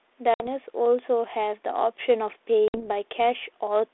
diners also have the option of paying by cash or